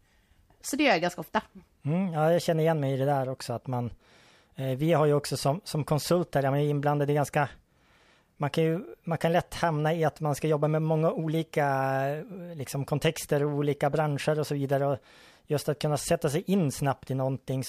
Så det gör jag ganska ofta. Mm, ja, jag känner igen mig i det där också att man... Eh, vi har ju också som, som konsulter, jag är inblandad i ganska... Man kan, ju, man kan lätt hamna i att man ska jobba med många olika liksom, kontexter och olika branscher och så vidare. Och just att kunna sätta sig in snabbt i någonting